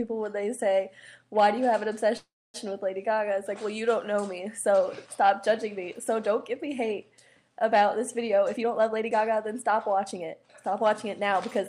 people, when they say, "Why do you have an obsession with Lady Gaga?" It's like, "Well, you don't know me, so stop judging me. So don't give me hate." about this video. If you don't love Lady Gaga, then stop watching it. Stop watching it now because